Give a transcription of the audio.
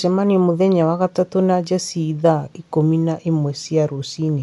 mũcemanio mũthenya wa gatatũ na Jesse thaa ikũmi na ĩmwe cia rũcinĩ